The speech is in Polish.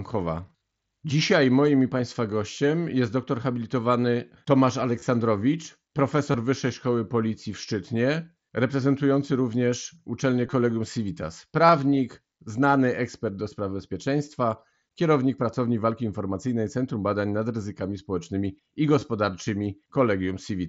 Bankowa. Dzisiaj moim i Państwa gościem jest doktor habilitowany Tomasz Aleksandrowicz, profesor Wyższej Szkoły Policji w Szczytnie, reprezentujący również uczelnię Kolegium Civitas. Prawnik, znany ekspert do spraw bezpieczeństwa, kierownik pracowni walki informacyjnej Centrum Badań nad Ryzykami Społecznymi i Gospodarczymi Kolegium Civitas.